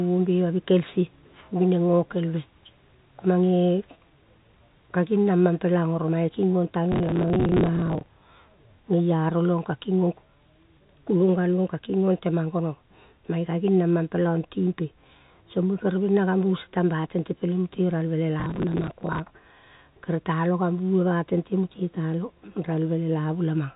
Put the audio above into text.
ong bema bikel se bineng ngokel be. Mange ka ginamang pela ong ovo mange kingong talnge lamong ngema ong ngeiaro leong ka kingong kulong galong ka kingong temang gonong. Mae ka ginamang pela ong timpe. Song mue kere bena gambu se mba tente peleng mute ralve lelavu lamang kuang. Kere talong gambu be ba tente mute talong ralve lelavu lamang.